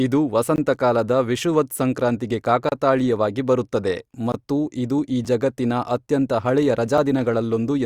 ಇದು ವಸಂತಕಾಲದ ವಿಷುವದ್ಸಂಕ್ರಾಂತಿಗೆ ಕಾಕತಾಳೀಯವಾಗಿ ಬರುತ್ತದೆ ಮತ್ತು ಇದು ಈ ಜಗತ್ತಿನ ಅತ್ಯಂತ ಹಳೆಯ ರಜಾದಿನಗಳಲ್ಲೊಂದು